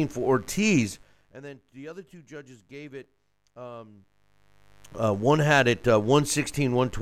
for Ortiz. And then the other two judges gave it, um, uh, one had it uh, 116, 112